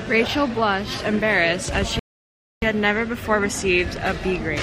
Rachel blushed, embarrassed, as she had never before received a B grade.